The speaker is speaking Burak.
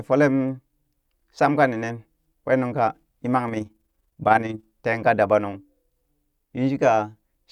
folem sham kani nem kwee nunka yimanmii bani tee ka dabanung yinshi ka